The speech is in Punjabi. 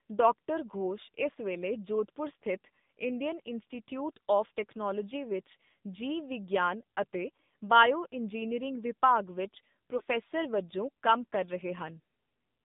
ਡਾਕਟਰ ਘੋਸ਼ ਇਸ ਵੇਲੇ ਜੋਧਪੁਰ ਸਥਿਤ ਇੰਡੀਅਨ ਇੰਸਟੀਚਿਊਟ ਆਫ਼ ਟੈਕਨੋਲੋਜੀ ਵਿਚ ਜੀਵ ਵਿਗਿਆਨ ਅਤੇ ਬਾਇਓ ਇੰਜੀਨੀਅਰਿੰਗ ਵਿਭਾਗ ਵਿੱਚ ਪ੍ਰੋਫ਼ੈਸਰ ਵਜੋਂ ਕੰਮ ਕਰ ਰਹੇ ਹਨ।